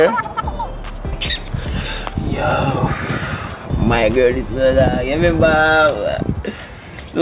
My girl, this is my dog You remember uh,